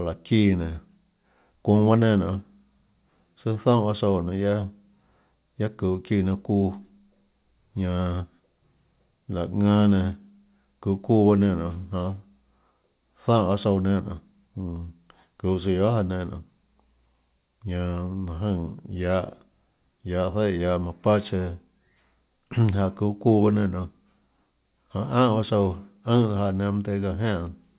láå çíã nénå çuuå baâ nénâ nonê søã zoúnã tsouã nonê guiaâ guiaâ çuhå ðíã nénâ çuuã ñanã laã ðanâ nénã çuhå ðuuã baâ nénâ nonê záhã baâ tsouã nénâ nonê mm çuhå tsouã guiohà jáhã nénâ nonê láhå jønè guiahå guiahå zaíhã guiahå mapache jáhã çuå çuuã baâ nénâ nonê janê áhã paâ tsouã aùhã jáhã nénâ mønâ tøê çaã jenè mønâ